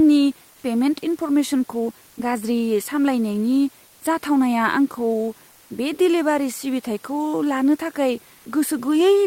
आंनि पेमेन्ट इनफर्मेसनखौ गाज्रियै साम्लायनायनि जाथावनाया आंखौ बे देलिभारी सिबिथाइखौ लानो थाखाय गोसो गैयै